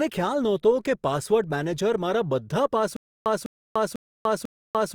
ખ્યાલ નહોતો કે પાસવર્ડ મેનેજર મારા બધા પાસવર્ડ